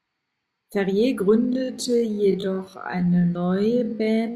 Ferrier gründete jedoch eine neue Band